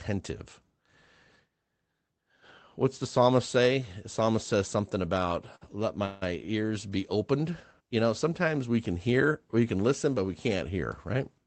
attentive. What's the psalmist say? The psalmist says something about, Let my ears be opened. You know, sometimes we can hear, we can listen, but we can't hear, right?